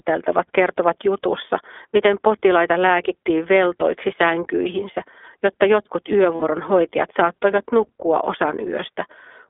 haastateltavat kertovat jutussa, miten potilaita lääkittiin veltoiksi sänkyihinsä, jotta jotkut yövuoron hoitajat saattoivat nukkua osan yöstä –